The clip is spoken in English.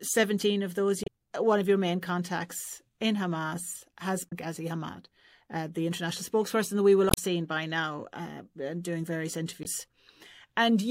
17 of those one of your main contacts in Hamas has Ghazi Hamad, uh, the international spokesperson that we will seen by now uh, doing various interviews. And